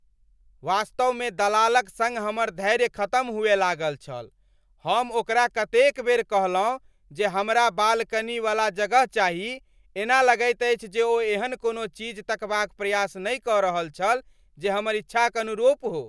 वास्तवमे दलालक सङ्ग हमर धैर्य खतम हुअय लागल छल। हम ओकरा कतेक बेर कहलहुँ जे हमरा बालकनीवला जगह चाही। एना लगैत अछि जे ओ एहन कोनो चीज तकबाक प्रयास नहि कऽ रहल छल जे हमर इच्छाक अनुरूप हो।